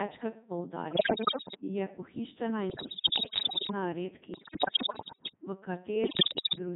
večkrat poudarjajo, je pohištvena industrija ena redkih panog, v kateri